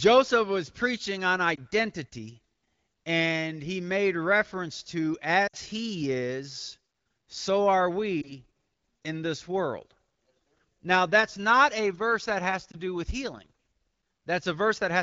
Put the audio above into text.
Joseph was preaching on identity and he made reference to as he is, so are we in this world. Now, that's not a verse that has to do with healing, that's a verse that has